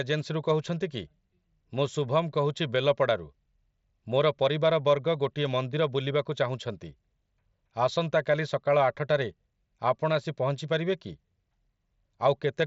ଏଜେନ୍ସିରୁ କହୁଛନ୍ତି କି? ମୁଁ ଶୁଭମ୍ କହୁଛି ବେଲପଡ଼ାରୁ । ମୋର ପରିବାରବର୍ଗ ଗୋଟିଏ ମନ୍ଦିର ବୁଲିବାକୁ ଚାହୁଁଛନ୍ତି । ଆସନ୍ତା କାଲି ସକାଳ ଆଠଟାରେ ଆପଣ ଆସି ପହଁଞ୍ଚିପାରିବେ କି ? ଆଉ କେତେ